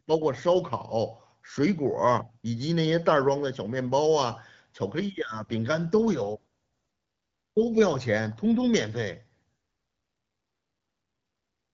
包括烧烤、水果儿以及那些袋儿装的小面包啊、巧克力啊、饼干都有，都不要钱，通通免费。